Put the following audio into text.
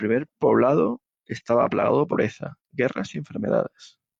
primer poblado estaba plagado pobreza, guerras y enfermedades.